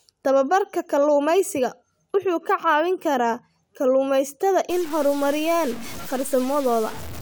Tababarka kalluumaysigu wuxuu ka caawin karaa kalluumaysatada inay horumariyaan farsamadooda.